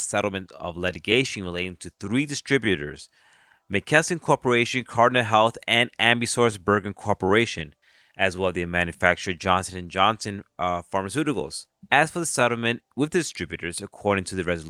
settlement of litigation relating to three distributors McKesson Corporation, Cardinal Health, and AmerisourceBergen Corporation, as well as the manufacturer Johnson & Johnson uh, Pharmaceuticals. As for the settlement with distributors, according to the